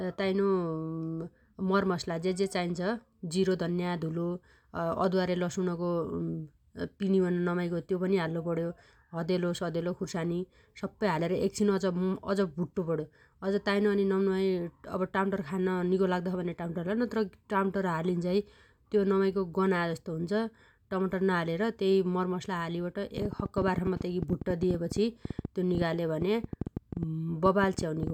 ताइनो मरमसला जेजे चाइन्छ । जिरो धन्न्या धुलो अदुवा रे लसुनगो पिनीबन नमाइगो त्यो पनि हाल्लुपण्यो । हदेलो सदेलो खुर्सानी सप्पै हालेरे एकछिन अज भुट्टुपण्यो । अज ताइनो नमनमाइ टामटर खान निगो लाग्दो छ भने टामटर नत्र टमाटर हालिन्झाइ त्यो नमाइगो गनाजस्तो हुन्छ । टमाटर नहालेर त्यहि मरमसला हालीबट एक सक्कबार सम्म तैगी भुट्ट दिएपछि त्यो निगाल्यो भने बबाल च्याउ निगो